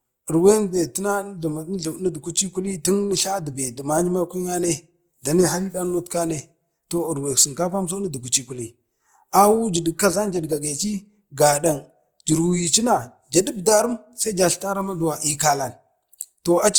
irwen be nugwaci kuli ten nejladu bedu mayumakwangne har ee deng to urwak sinkafanno netgwaci kuli awu kazanja no jidgaga ci a kazu gəda girwiyu na jaɗibdarim se jajltaci maduwa ee kalan tari i kalan to aci